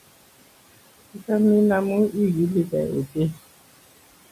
Achamin amu igiligei ochei